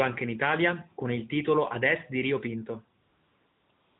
anche in Italia con il titolo "Ad est di Rio Pinto".